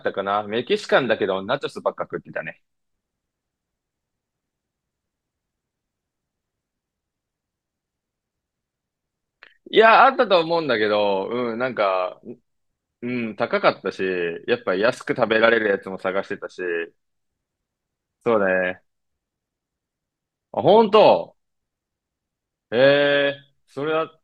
たかな。メキシカンだけど、ナチョスばっか食ってたね。いや、あったと思うんだけど、うん、なんか、うん、高かったし、やっぱ安く食べられるやつも探してたし、そうね。あ、本当ええーそれは